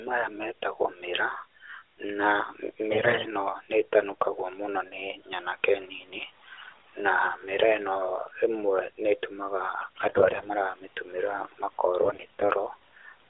maya metagwo mĩraa, na mĩraa ĩno nĩ ĩtanukagwo mũno nĩ nyanake nini, na mĩraa ĩno rĩmwe nĩ ĩtumaga andũ arĩa maramĩtũmĩra makorwo nĩ toro